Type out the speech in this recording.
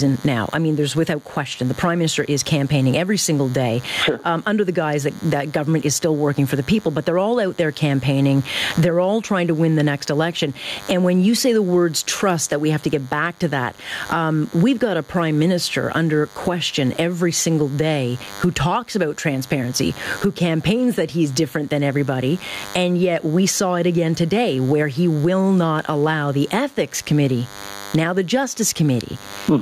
now. I mean, there's without question the prime minister is campaigning every single day sure. um, under the guise that that government is still working for the people, but they're all out there campaigning. They're all trying to win the next election. And when you say the words trust, that we have to get back to that. Um, we've got got a prime minister under question every single day who talks about transparency, who campaigns that he's different than everybody, and yet we saw it again today where he will not allow the ethics committee, now the justice committee, Mm-hmm.